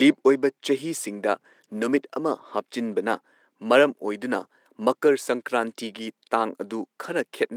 ꯂꯤꯞ ꯑꯣꯏꯕ ꯆꯍꯤꯁꯤꯡꯗ ꯅꯨꯃꯤꯠ ꯑꯃ ꯍꯥꯞꯆꯤꯟꯕꯅ ꯃꯔꯝ ꯑꯣꯏꯗꯨꯅ, ꯃꯀꯔ ꯁꯪꯀ꯭ꯔꯥꯟꯇꯤꯒꯤ ꯇꯥꯡ ꯑꯗꯨ ꯈꯔ ꯈꯦꯠꯅꯕ